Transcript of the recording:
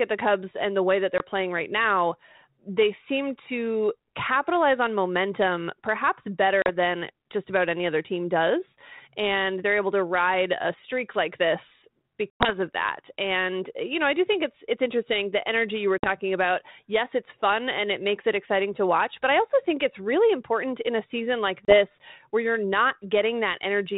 at the Cubs and the way that they're playing right now, they seem to capitalize on momentum perhaps better than just about any other team does. And they're able to ride a streak like this because of that. And you know, I do think it's it's interesting the energy you were talking about. Yes, it's fun and it makes it exciting to watch, but I also think it's really important in a season like this where you're not getting that energy